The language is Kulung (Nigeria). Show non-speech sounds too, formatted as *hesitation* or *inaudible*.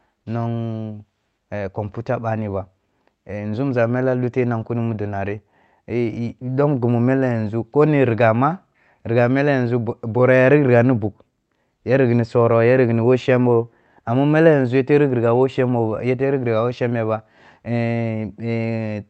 non computer ɓani ba eh nzumza mela lute nankuni mudo nari *hesitation* ɗom ghi mu mela yanzu, ko ni rhi ga ma, rhiga mele yanzu *hesitation* borah rhigh rhigha ni bugh, ya righni ni tsoroh ya righi ni shambo amma mele yanzu yete rhigh rhigha wo shambe ba, *hesitation* ghi